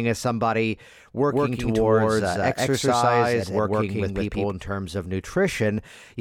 as somebody working towards uh, exercise and working with people in terms of nutrition,